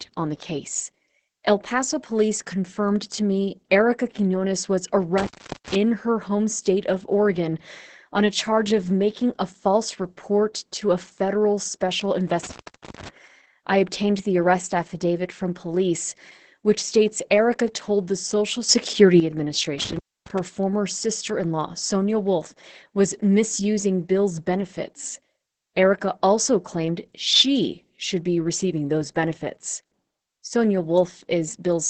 on the case. El Paso police confirmed to me Erica Quinones was arrested in her home state of Oregon on a charge of making a false report to a federal special investigator. I obtained the arrest affidavit from police, which states Erica told the Social Security Administration former sister in law, Sonia Wolf, was misusing Bill's benefits. Erica also claimed she should be receiving those benefits. Sonia Wolf is Bill's